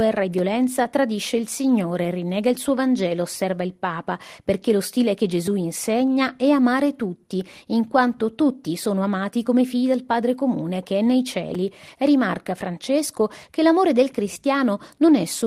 guerra e violenza tradisce il Signore, rinnega il suo Vangelo, osserva il Papa, perché lo stile che Gesù insegna è amare tutti, in quanto tutti sono amati come figli del Padre comune che è nei cieli. E Rimarca Francesco che l'amore del cristiano non è solo